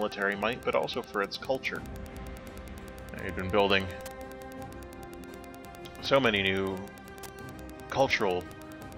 military might, but also for its culture. He'd been building so many new cultural